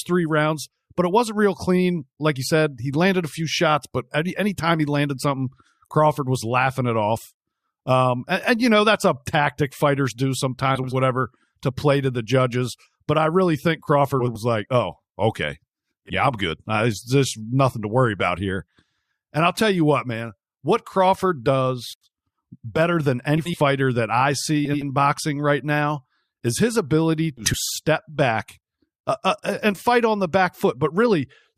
three rounds, but it wasn't real clean. Like you said, he landed a few shots, but any anytime he landed something, Crawford was laughing it off. Um, and, and you know that's a tactic fighters do sometimes or whatever to play to the judges. But I really think Crawford was like, "Oh, okay, yeah, I'm good. Uh, there's, there's nothing to worry about here." And I'll tell you what, man, what Crawford does better than any fighter that I see in boxing right now is his ability to step back uh, uh, uh, and fight on the back foot, but really